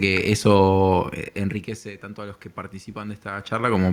que eso eh, enriquece tanto a los que participan de esta charla como